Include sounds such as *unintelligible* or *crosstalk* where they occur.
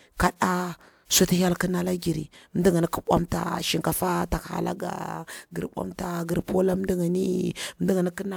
ka tala suna hyel ntagi *unintelligible* shinkafa mdi halaga, ngirbomta ngirpolam mdigini mdiginiki na